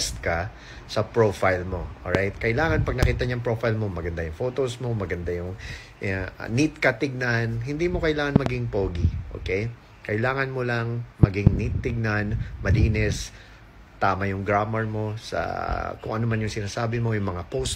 ka sa profile mo. Alright? Kailangan pag nakita niyang profile mo, maganda yung photos mo, maganda yung uh, neat ka tignan. Hindi mo kailangan maging pogi. Okay? Kailangan mo lang maging neat tignan, malinis, tama yung grammar mo sa kung ano man yung sinasabi mo, yung mga post